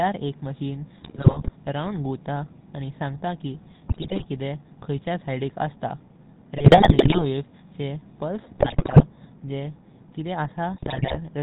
एक मशिन जो राउंड गुवता आनी सांगता कि किदे किदे खायचा सिदीक असता। रडार रेडियो वेव्स चे पुसले धडता जे किदे असा जाल्यार